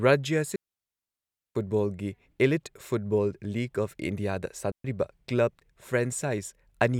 ꯔꯥꯖ꯭ꯌ ꯑꯁꯤꯅ ꯐꯨꯠꯕꯣꯜꯒꯤ ꯏꯂꯤꯠ ꯐꯨꯠꯕꯣꯜ ꯂꯤꯒ ꯑꯣꯐ ꯏꯟꯗꯤꯌꯥꯗ ꯁꯥꯟꯅꯔꯤꯕ ꯀ꯭ꯂꯕ ꯐ꯭ꯔꯥꯟꯆꯥꯏꯖ ꯑꯅꯤ